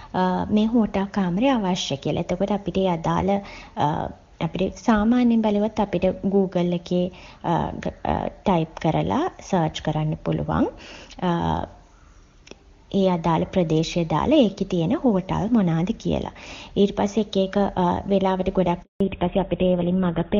මේ හෝටල් කාමරය අවශ්‍ය කියලා. එතකොට අපිට ඒ අදාළ අපිට සාමාන්‍යයෙන් බැලුවොත් අපිට ගූගල් එකේ ටයිප් කරලා සර්ච් කරන්න පුළුවන් ඒ අදාළ ප්‍රදේශය දාල ඒකෙ තියෙන හෝටල් මොනාද කියල. ඊට පස්සේ එක එක වෙලාවට ගොඩක් ඊට පස්සේ අපිට ඒවලින් මඟ